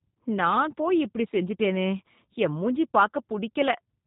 நான் போய் இப்படி செஞ்சுட்டேனே! என் மூஞ்சி பாக்க புடிக்கல‌